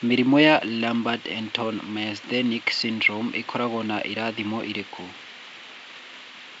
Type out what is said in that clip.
Mĩrimũ ya Lambert Eaton myasthenic syndrome ĩkoragwo na irathimo irĩkũ?